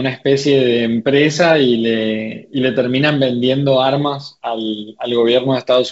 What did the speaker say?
una especie de empresa y le, y le terminan vendiendo armas al, al gobierno de Estados